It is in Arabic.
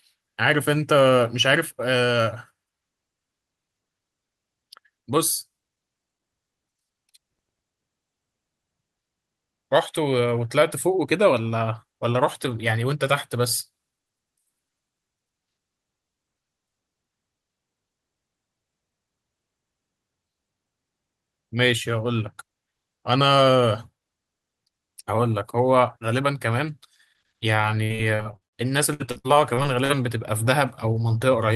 وعارف أنت مش عارف آه، بص رحت و- وطلعت فوق وكده ولا ولا رحت يعني وأنت تحت بس ماشي أقول لك أنا هقول لك هو غالبا كمان يعني آه، الناس اللي بتطلعوا كمان غالبا بتبقى في دهب او منطقه قريبه